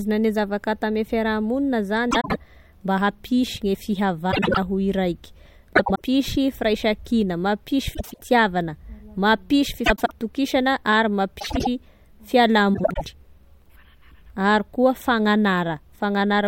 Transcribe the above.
Tanzonane zavakanto ame fiarahamonina zany da mba hampisy e fihavanana ho iraiky, mampisy firaisankina, mampisy fitiavana mampisy fifampitokisana ary mampisy fialamboly ary koa fagnanara fagnanara